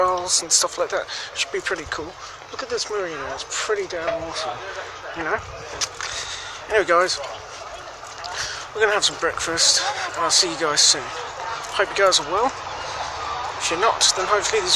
trails and stuff like that. Should be pretty cool. Look at this marina, it's pretty damn awesome, you know? Anyway guys, we're going to have some breakfast and I'll see you guys soon. Hope you guys are well. If you're not, then hopefully this